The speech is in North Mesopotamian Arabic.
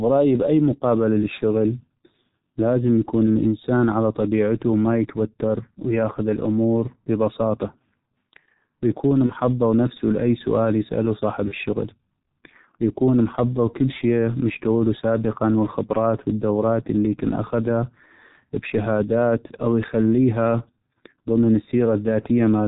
برأي بأي مقابلة للشغل لازم يكون الإنسان على طبيعتو وما يتوتر ويأخذ الأمور ببساطة ، ويكون محضغ نفسو لاي سؤال يسألو صاحب الشغل ، ويكون محضغ كلشي مشتغلو سابقاً والخبرات والدورات اللي كن أخذه بشهادات أو يخليها ضمن السيرة الذاتية